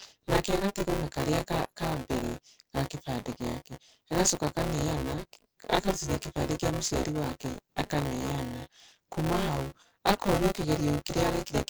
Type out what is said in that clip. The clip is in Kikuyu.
nake agatigwo na karĩa ka mbere ya kĩbandĩ, agacoka akaneana, akarutithia kĩbandĩ kĩa mũciari wake akaneana kuma hau akorio kĩgerio kĩrĩa arekire